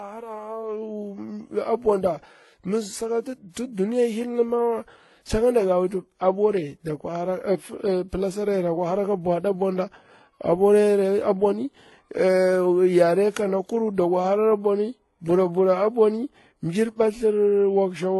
hara hara a bwada, mi sakati duniya hilri mawa sakaɗa pilasar uare dakwa hara ka bwaɗa a bwada, a bore yare a boni, yore kanakuru da kwa harari a bwani, bura bura a bwani, bathlir waksha